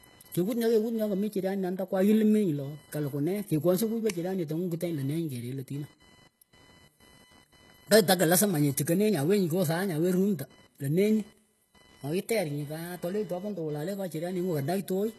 kewut nyoh kewut nyoh kahmichhranih andakwagh ilimenyih loh kalukuhee kekwongshah kukiy pah jirani tanguh ngiteenyih leh neeh nyinih kerel atihnah ouch takilasimanyeh chi kenenyih aiwenyih ngah sany aweh rumtah leh leh neenyih ooh iternyih pat toleh topantah walay leh kajiraninguh kanagh torch